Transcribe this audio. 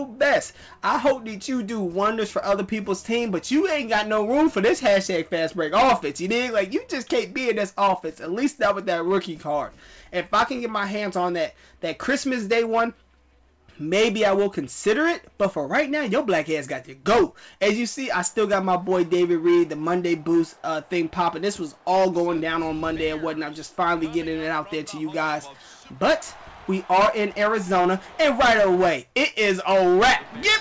best. I hope that you do wonders for other people's team, but you ain't got no room for this hashtag fast break offense. You dig? Like you just can't be in this offense. At least not with that rookie card. If I can get my hands on that that Christmas day one, maybe I will consider it. But for right now, your black ass got to go. As you see, I still got my boy David Reed, the Monday Boost uh, thing popping. This was all going down on Monday and whatnot. just finally getting it out there to you guys. But we are in Arizona, and right away, it is a wrap. Give